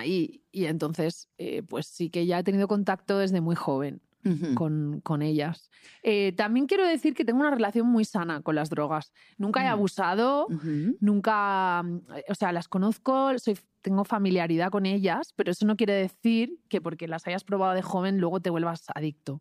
ahí. Y entonces, eh, pues sí que ya he tenido contacto desde muy joven con, ellas. Eh, también quiero decir que tengo una relación muy sana con las drogas. Nunca he mm. abusado, nunca, eh, o sea, las conozco, soy, tengo familiaridad con ellas, pero eso no quiere decir que porque las hayas probado de joven luego te vuelvas adicto.